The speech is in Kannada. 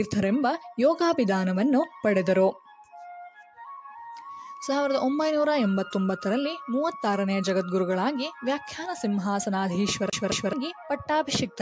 ತೀರ್ಥರೆಂಬ ಯೋಗಾಭಿಧಾನವನ್ನು ಪಡೆದರು ಸಾವಿರದ ಒಂಬೈನೂರ ಎಂಬತ್ತೊಂಬತ್ತರಲ್ಲಿ ಮೂವತ್ತಾರನೇ ಜಗದ್ಗುರುಗಳಾಗಿ ವ್ಯಾಖ್ಯಾನ ಸಿಂಹಾಸನಾಧೀಶ್ವರರಾಗಿ ಪಟ್ಟಾಭಿಷಿಕ್ತರಾದರು